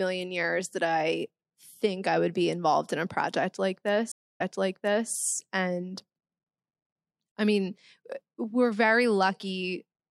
million years did I think I would be involved in a project like this. And I mean, uh, we're very lucky.